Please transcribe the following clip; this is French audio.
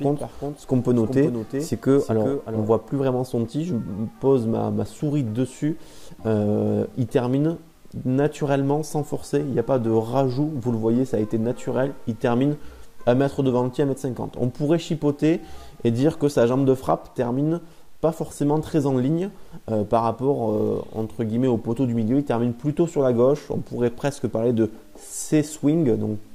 Par contre, ce qu'on peut noter, c'est que, alors, on voit plus vraiment son tige. Je pose ma, souris dessus. Euh, il termine naturellement, sans forcer. Il n'y a pas de rajout. Vous le voyez, ça a été naturel. Il termine à mètre devant le pied à mètre 50. On pourrait chipoter et dire que sa jambe de frappe termine pas forcément très en ligne euh, par rapport euh, entre guillemets au poteau du milieu. Il termine plutôt sur la gauche. On pourrait presque parler de C-swing. Donc